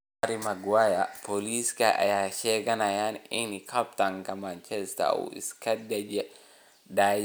Harry Maguire: Booliska ayaa sheeganaya in kabtanka Manchester United uu isku dayay